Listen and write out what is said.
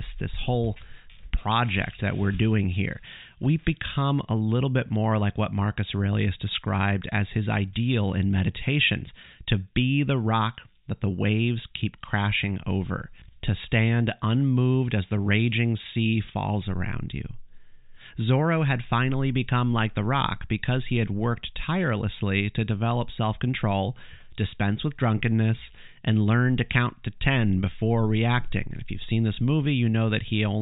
this whole project that we're doing here, we become a little bit more like what Marcus Aurelius described as his ideal in Meditations to be the rock that the waves keep crashing over, to stand unmoved as the raging sea falls around you. Zorro had finally become like The Rock because he had worked tirelessly to develop self control, dispense with drunkenness, and learn to count to 10 before reacting. And if you've seen this movie, you know that he